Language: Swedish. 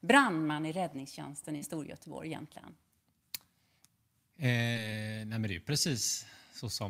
brandman i räddningstjänsten i Storgöteborg egentligen? Eh, nej men det är precis så som